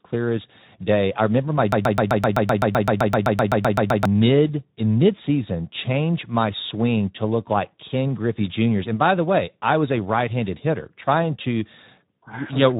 clear as day. I remember my mid in mid season change my swing to look like Ken Griffey Jr.'s. And by the way, I was a right-handed hitter trying to you know